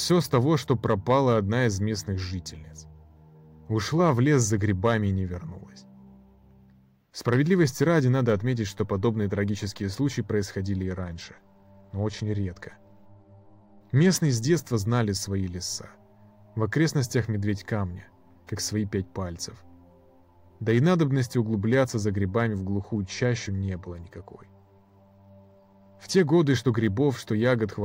все с того, что пропала одна из местных жительниц. Ушла в лес за грибами и не вернулась. Справедливости ради надо отметить, что подобные трагические случаи происходили и раньше, но очень редко. Местные с детства знали свои леса. В окрестностях медведь камня, как свои пять пальцев. Да и надобности углубляться за грибами в глухую чащу не было никакой. В те годы что грибов, что ягод